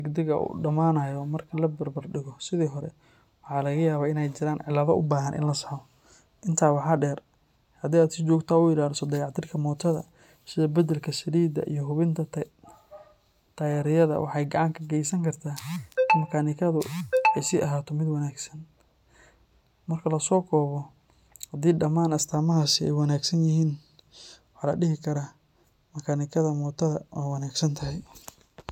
degdeg ah u dhammaanayo marka la barbar dhigo sidii hore, waxaa laga yaabaa in ay jiraan cilado u baahan in la saxo. Intaa waxaa dheer, haddii aad si joogto ah u ilaaliso dayactirka mootoada, sida beddelka saliidda iyo hubinta taayirrada, waxa ay gacan ka geysan kartaa in makaanikadu ay sii ahaato mid wanaagsan. Marka la soo koobo, haddii dhammaan astaamahaasi ay wanaagsan yihiin, waxaa la dhihi karaa makaanikada mootoada waa wanaagsan tahay.